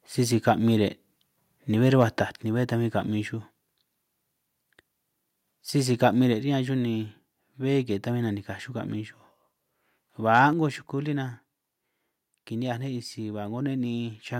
sisi ka'min' re' ni bé run' atajt ni bé ta bin kamin xuj, sisi kamin re' riñan xuj ni bé ke ta bin nanikaj xuj ka'min xuj, ba a'ngo xuku lí nan kini'hiaj ne' sisi ba 'ngo ne' niin